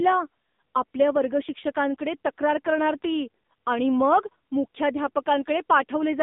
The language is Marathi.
तिला. आपल्या वर्गशिक्षकांकडे तक्रार करणार ती आणि मग मुख्याध्यापकांकडे पाठवले